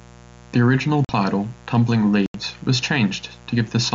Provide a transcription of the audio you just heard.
The original title "Tumbling Leaves" was changed to give the song